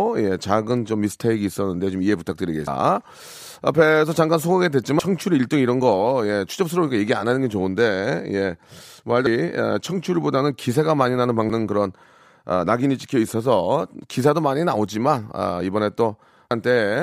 예, 작은 좀 미스테이크 있었는데 좀 이해 부탁드리겠습니다. 앞에서 잠깐 소개가 됐지만 청출 1등 이런 거 예, 추접스러우니까 얘기 안 하는 게 좋은데 예, 뭐 예, 아, 청출보다는 기세가 많이 나는 방송이라는 그런 아, 낙인이 찍혀 있어서 기사도 많이 나오지만 아, 이번에 또 시간대에